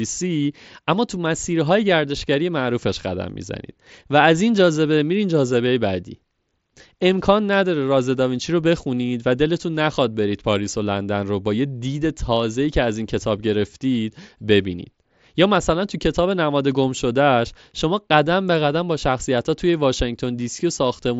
پلیسی اما تو مسیرهای گردشگری معروفش قدم میزنید و از این جاذبه میرین جاذبه بعدی امکان نداره راز داوینچی رو بخونید و دلتون نخواد برید پاریس و لندن رو با یه دید تازه‌ای که از این کتاب گرفتید ببینید یا مثلا تو کتاب نماد گم شدهش شما قدم به قدم با شخصیت ها توی واشنگتن دیسکی و ساختمون